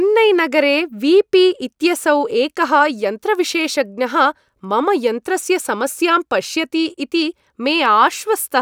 चेन्नैनगरे V P इत्यसौ एकः यन्त्रविशेषज्ञः मम यन्त्रस्य समस्यां पश्यति इति मे आश्वस्तः।